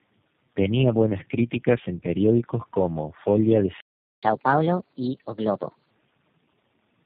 Tenía buenas críticas en periódicos como "Folha de São Paulo" y "O Globo".